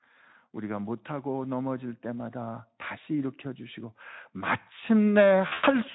우리가 못하고 넘어질 때마다 다시 일으켜 주시고 마침내 할